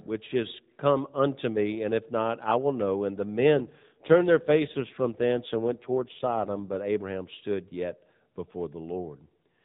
which is come unto me, and if not, I will know. And the men turned their faces from thence and went towards Sodom, but Abraham stood yet before the Lord.